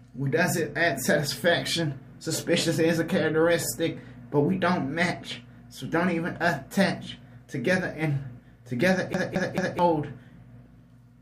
We does it at satisfaction. Suspicious is a characteristic, but we don't match. So don't even attach. Together and together mold.